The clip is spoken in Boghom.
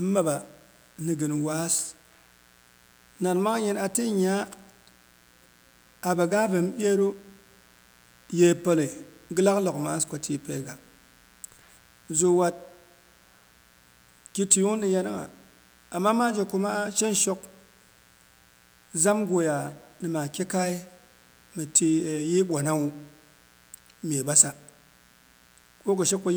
minmaba nigɨn waas, nat mangnyin atinyah abin gabini ɓyerru ye pəle, gɨlak lok maas ko tɨipei ga. Xuuwat kitwuiyung ni yanangha ama maa zheko maa shenshok, zam guya ni maa kyekai mi tyi eh yi bwa nawu, myebasa kogɨ sheko